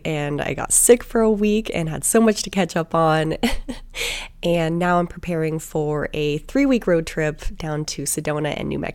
and I got sick for a week and had so much to catch up on. and now I'm preparing for a three week road trip down to Sedona and New